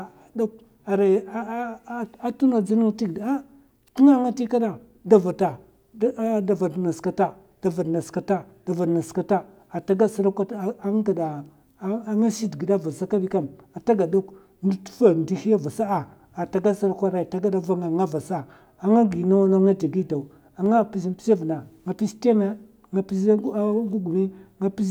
dok arai a tuna dzng tigid. tnga ngati kada da vata. da vat nas kata, da vat nas kata, da vat nas kata ata gad sdok, a nga gada shid gid gida vasa kabi kam ata gad dok ndo tva ndihi vasa ata gad sdok arai ta gada vanga nga vasa, a nga gi nawa nawa, a nga dè gidaw, a nga mpzè mpzè vna. nga pzè tèma, nga pzè gugumi, nga pzè